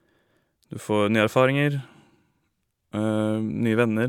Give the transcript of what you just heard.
Du får nye erfaringer, nye venner.